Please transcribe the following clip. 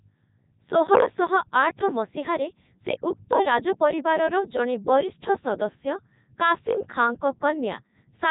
ଷୋହଳଶହ ଆଠ ମସିହାରେ ସେ ଉକ୍ତ ରାଜପରିବାରର ଜଣେ ବରିଷ୍ଠ ସଦସ୍ୟ କାସିମ୍ ଖାଁଙ୍କ କନ୍ୟା